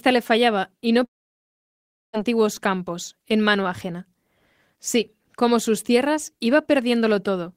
vista le fallaba y no antiguos campos, en mano ajena. Sí, como sus tierras, iba perdiéndolo todo,